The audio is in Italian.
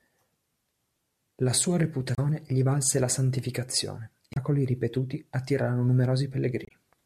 La sua reputazione gli valse la santificazione, miracoli ripetuti attirarono numerosi pellegrini.